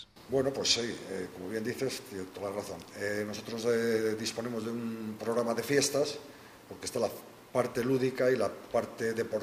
Bueno, pues sí, como bien dices, tienes toda la razón. nosotros disponemos de un programa de fiestas, porque está la parte lúdica y la parte